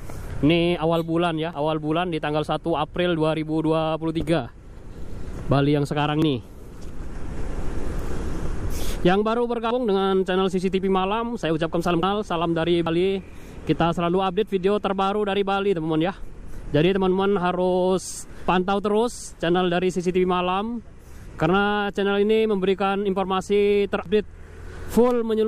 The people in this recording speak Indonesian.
ini awal bulan ya awal bulan di tanggal 1 April 2023 Bali yang sekarang ini yang baru bergabung dengan channel CCTV Malam saya ucapkan salam kenal salam dari Bali kita selalu update video terbaru dari Bali teman-teman ya jadi teman-teman harus pantau terus channel dari CCTV Malam karena channel ini memberikan informasi terupdate full menyeluruh